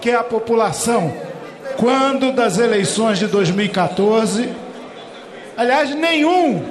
que é a população. Quando das eleições de 2014, aliás, nenhum